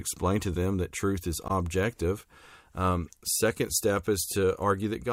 explain to them that truth is objective. Um, second step is to argue that